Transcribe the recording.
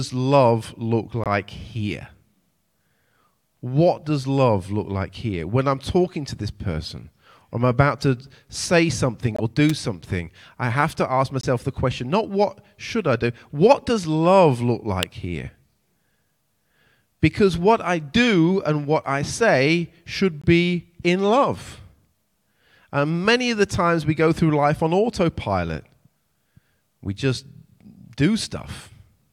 love look like here? What does love look like here? When I'm talking to this person, or I'm about to say something or do something, I have to ask myself the question not what should I do, what does love look like here? because what I do and what I say should be in love. And many of the times we go through life on autopilot, we just do stuff.